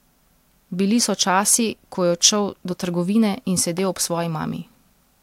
Bili so časi, ko je odšel do trgovine in sedel ob svoji mami.